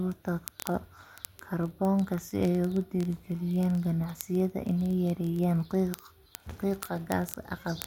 cashuurta kaarboonka si ay ugu dhiirigeliyaan ganacsiyada inay yareeyaan qiiqa gaaska aqalka